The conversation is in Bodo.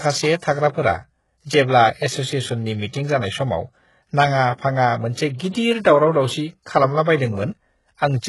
माखासे थाग्राफोरा जेब्ला एस'सिएशननि मिटिं जानाय समाव नाङा-फाङा मोनसे गिदिर दावराव-दावसि खालामलाबायदोंमोन आं